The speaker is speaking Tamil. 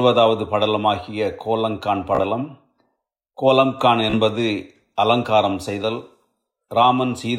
இருபதாவது படலமாகிய கோலங்கான் படலம் கோலங்கான் என்பது அலங்காரம் செய்தல் ராமன் சீதை